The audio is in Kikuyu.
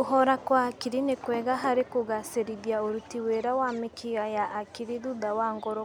Kũhora kwa hakiri nĩ kwega harĩ kũgacĩrithia ũruti wĩra wa mĩkiha ya hakiri thutha wa ngoro